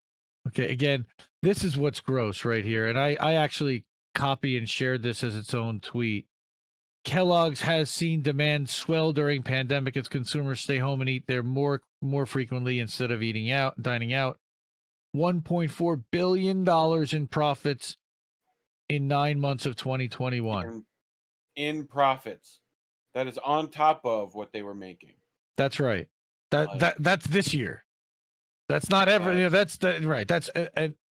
Okay, again, this is what's gross right here, and I I actually copy and shared this as its own tweet. Kellogg's has seen demand swell during pandemic as consumers stay home and eat there more more frequently instead of eating out, dining out. $1.4 billion in profits in nine months of 2021. In, in, profits. That is on top of what they were making. That's right. That like, that that's this year. That's not ever. You know, that's right. That's uh, uh,